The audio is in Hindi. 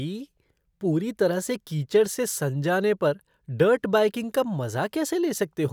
पूरी तरह से कीचड़ से सन जाने पर डर्ट बाइकिंग का मजा कैसे ले सकते